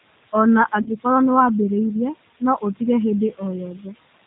O na angĩkorũo nĩ wambĩrĩirie, no ũtige hĩndĩ o yothe.